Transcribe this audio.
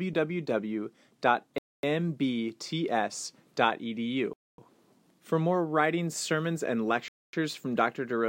www.mbts.edu. For more writings, sermons, and lectures from Dr.